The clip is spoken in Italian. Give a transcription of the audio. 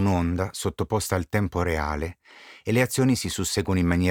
un'onda sottoposta al tempo reale e le azioni si susseguono in maniera